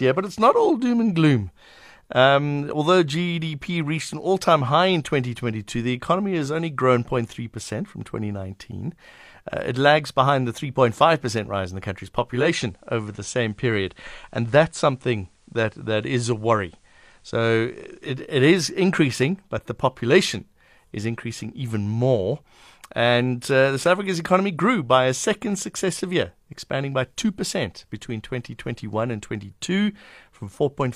year, but it's not all doom and gloom. Um, although GDP reached an all time high in 2022, the economy has only grown 0.3% from 2019. Uh, it lags behind the 3.5% rise in the country's population over the same period. And that's something that, that is a worry. So it, it is increasing, but the population is increasing even more. And uh, South Africa's economy grew by a second successive year, expanding by 2% between 2021 and 22, from 4.5